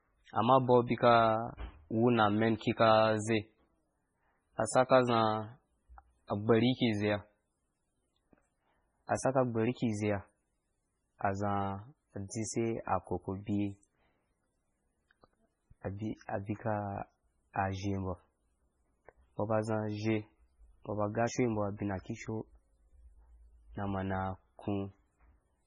amma abɔɔ bika wuna amɛn kika zei a saka zɨ agbɛr yiki zeiya a saka gbɛr yi ki zerya za dzisuwe akoko abi abika zhembɔ mbɔ ba zĩ zhe mbɔ ba gashuwe mbɔ abinha kishoo na mana kũ